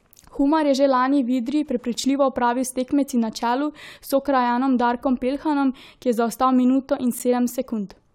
Humar je že lani v Idriji prepričljivo opravil s tekmeci na čelu s sokrajanom Darkom Peljhanom, ki je zaostal minuto in sedem sekund.